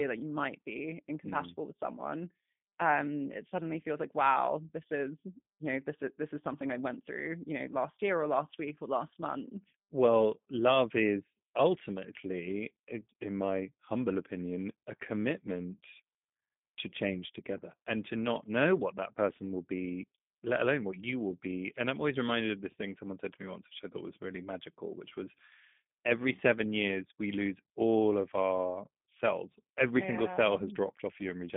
that you might be mm-hmm. incompatible mm. with someone um, it suddenly feels like wow this is you know this is this is something i went through you know last year or last week or last month well love is ultimately in my humble opinion a commitment to change together and to not know what that person will be let alone what you will be and i'm always reminded of this thing someone said to me once which i thought was really magical which was every seven years we lose all of our cells. Every yeah. single cell has dropped off you and